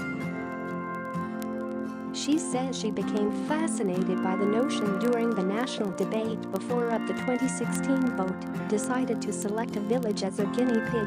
She says she became fascinated by the notion during the national debate before up the 2016 vote, decided to select a village as a guinea pig